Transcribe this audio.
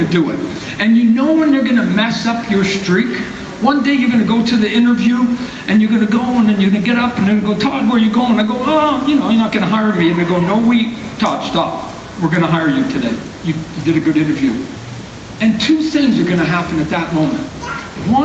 to do it. And you know when they're going to mess up your streak? One day you're going to go to the interview and you're going to go and then you're going to get up and then go, Todd, where are you going? I go, oh, you know, you're not going to hire me. And they go, no, we, Todd, stop. We're going to hire you today. You, you did a good interview. And two things are going to happen at that moment.